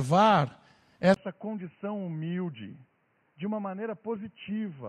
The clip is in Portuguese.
observar essa condição humilde de uma maneira positiva